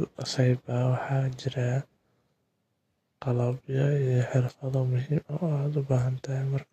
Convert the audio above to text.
cyber, waxaa jira qalabyo iyo xirfado muhiim ah oo aad u baahan tahay. Marka